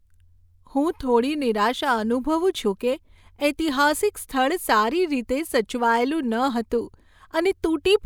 હું થોડી નિરાશા અનુભવું છું કે ઐતિહાસિક સ્થળ સારી રીતે સચવાયેલું ન હતું અને તૂટી